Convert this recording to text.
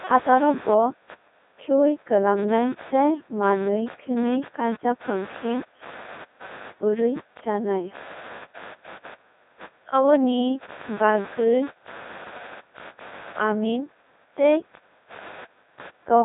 Fataro bo khiui klangnai tei manwui khwnui kaijak tongkhe urwui chanai. Aboni bagwui aming tei tok